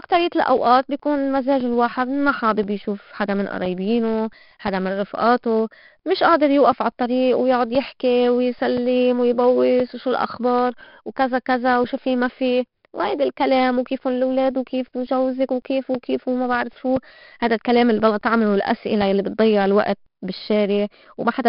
وأكتريّة الأوئات بيكون مزاج الواحد ما حابب يشوف حدا من أريابينو، حدا من رفئاتو، مش آدر يوئف عالطّريئ ويُعُّد يحكي، ويسلّم، ويبوّس، وشو الأخبار؟ وكزا- كزا وشو في ما في؟ وهيدي الكلام وكيفُن لولاد؟ وكيفو جوزك؟ وكيف؟ وكيف؟ وما بعرف شو هيدا الكلام البلا طعمة والأسئلة يلّي بتضيّع الوئت بالشّارع وما حدا